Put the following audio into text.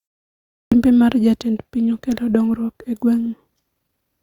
Limbe mar jatend piny okelo dongruok e gweng no